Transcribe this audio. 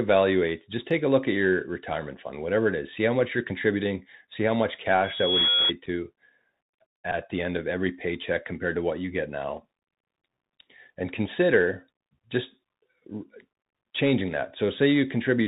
reevaluate, just take a look at your retirement fund, whatever it is, see how much you're contributing, see how much cash that would equate to at the end of every paycheck compared to what you get now. And consider just changing that. So, say you contribute